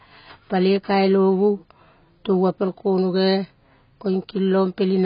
paloi kailovu tauvo pel konoge koing kilong pelena